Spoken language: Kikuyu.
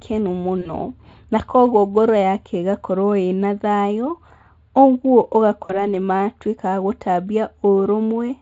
mũkenu mũno. Na kuũguo ngoro yake ĩgakorwo ĩna thayũ, ũguo ũgakora nĩ matuĩka a gũtambia ũrũmwe